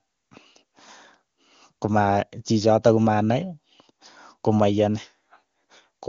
koma chichoto komanai, komaiyani, ko